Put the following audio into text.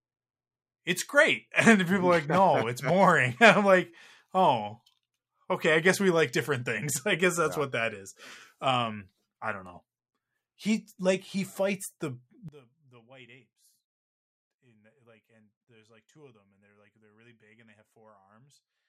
it's great. And people are like, no, it's boring. And I'm like, oh, okay. I guess we like different things. I guess that's yeah. what that is. Um, I don't know. He like he fights the the the white apes in like and there's like two of them and they're like they're really big and they have four arms